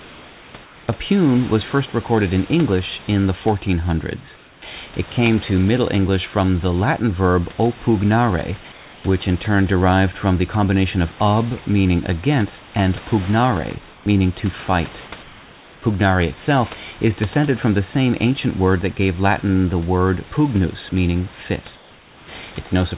Oppugn was first recorded in English in the 1400s. It came to Middle English from the Latin verb oppugnare, which in turn derived from the combination of ob, meaning against, and pugnare, meaning to fight. Pugnare itself, is descended from the same ancient word that gave Latin the word pugnus, meaning fist. It's no